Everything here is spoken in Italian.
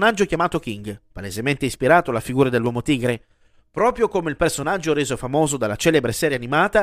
chiamato King, palesemente ispirato alla figura dell'uomo tigre. Proprio come il personaggio reso famoso dalla celebre serie animata,